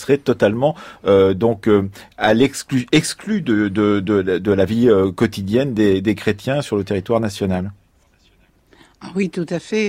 serait totalement euh, donc euh, à l'exclu exclu de, la vie quotidienne des, chrétiens sur le territoire national. Ah oui, tout à fait